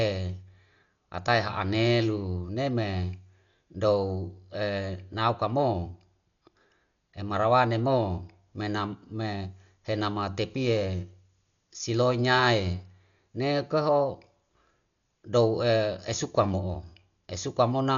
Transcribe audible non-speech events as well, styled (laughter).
atai a'anelu neme dou (hesitation) nau ka mo, emara wane mo mena, henama tepie siloi nyae ne keho, dou'e esuka mo'o esuka mona